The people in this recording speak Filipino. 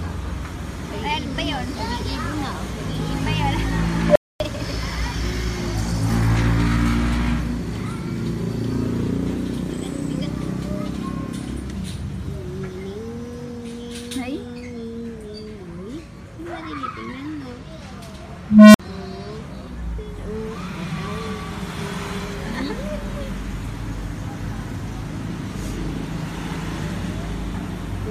Thank hmm, you. Ayan ba yun? Pag-iibo ba yun? Hey.